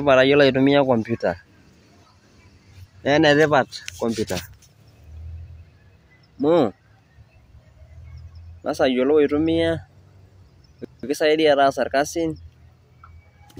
itipaat eteiyeloo aitumia kompyutaa. Nee netipaat kompyutaa amu ing'aas aiyeloo atumia pii kisaidia taasa ilkasin.